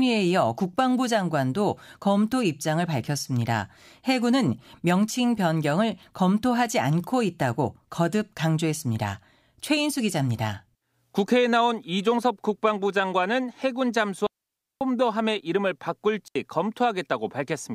이어 국방부 장관도 검토 입장을 밝혔습니다. 해군은 명칭 변경을 검토하지 않고 있다고 거듭 강조했습니다. 최인수 기자입니다. 국회에 나온 이종섭 국방부 장관은 해군 잠수함 홍범도함의 이름을 바꿀지 검토하겠다고 밝혔습니다.